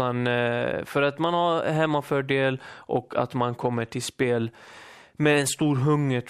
utan eh, för att man har hemmafördel och att man kommer till spel med en stor hunger